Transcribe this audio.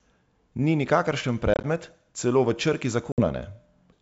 Ni nikakršen predmet, celo v črki zakona ne.